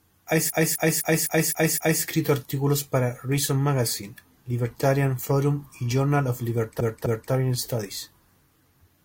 Ha escrito artículos para Reason Magazine, Libertarian Forum y Journal of Libertarian Studies.